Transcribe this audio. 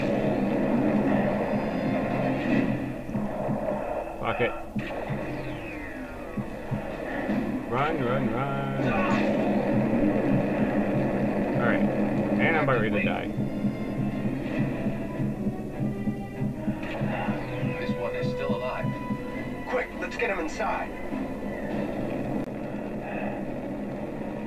Fuck it. Run, run, run. Alright. And I'm about ready to die. This one is still alive. Quick, let's get him inside.